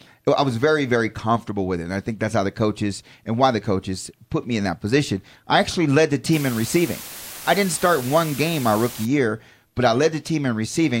I was very, very comfortable with it. And I think that's how the coaches and why the coaches put me in that position. I actually led the team in receiving. I didn't start one game my rookie year, but I led the team in receiving